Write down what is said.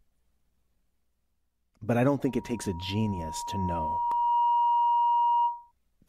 But I don't think it takes a genius to know